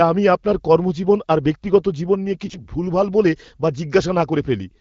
আমি আপনার কর্মজীবন আর ব্যক্তিগত জীবন নিয়ে কিছু ভুলভাল বলে বা জিজ্ঞাসা না করে ফেলি।